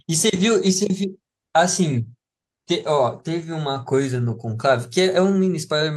E você viu, e você viu, assim, te- ó, teve uma coisa no conclave, que é, é um mini spoiler,